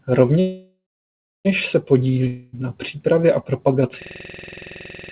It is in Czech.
Rovněž se podílí na přípravě a propagaci